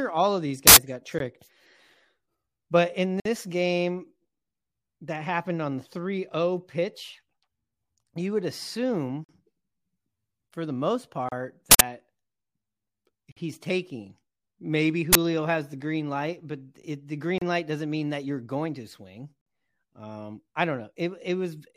all of these guys got tricked but in this game that happened on the 3 0 pitch, you would assume for the most part that he's taking. Maybe Julio has the green light, but it, the green light doesn't mean that you're going to swing. Um, I don't know. It, it was